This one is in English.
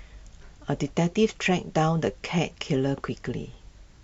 A detective tracked down the cat killer quickly